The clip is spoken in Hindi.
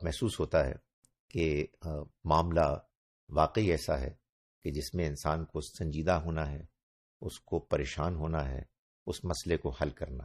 महसूस होता है कि मामला वाकई ऐसा है कि जिसमें इंसान को संजीदा होना है उसको परेशान होना है उस मसले को हल करना